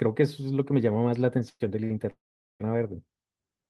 creo que eso es lo que me llama más la atención del linterna verde.